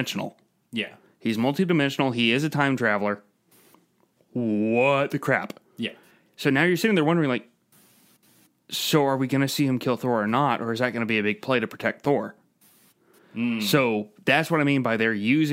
Yeah, he's multidimensional. He is a time traveler. What the crap? Yeah. So now you're sitting there wondering like, so are we going to see him kill Thor or not, or is that going to be a big play to protect Thor? Mm. So that's what I mean by they're using